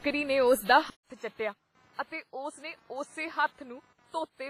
ਬੱਕਰੀ ਨੇ ਉਸ ਦਾ ਹੱਥ ਚੱਟਿਆ, ਅਤੇ ਉਸ ਨੇ ਉਸੇ ਹੱਥ ਨੂੰ ਧੋਤੇ